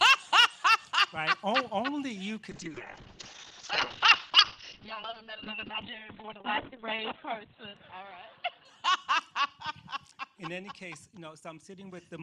right? o- only you could do that. So. Y'all ever met another Nigerian born Alaskan raised person? All right. In any case, you know, so I'm sitting with the